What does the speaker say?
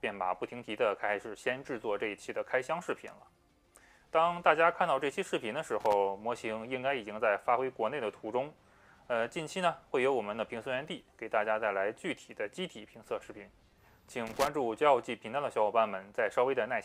便马不停蹄的开始先制作这一期的开箱视频了。当大家看到这期视频的时候，模型应该已经在发回国内的途中。呃，近期呢，会有我们的评测员 D 给大家带来具体的机体评测视频，请关注交友季频道的小伙伴们再稍微的耐